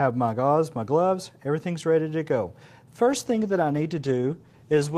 have my gauze, my gloves, everything's ready to go. First thing that I need to do is